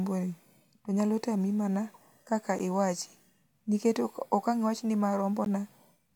ni, to nyalo tami mana kaka iwachi nikech ok ang' iwach ni mae rombona